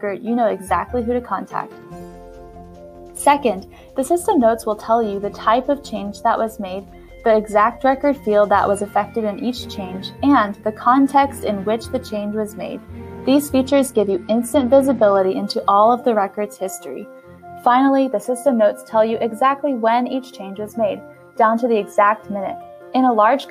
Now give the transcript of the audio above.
record, you know exactly who to contact. Second, the system notes will tell you the type of change that was made, the exact record field that was affected in each change, and the context in which the change was made. These features give you instant visibility into all of the record's history. Finally, the system notes tell you exactly when each change was made, down to the exact minute. In a large